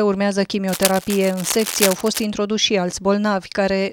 urmează chimioterapie în secție, au fost introduși și alți bolnavi care,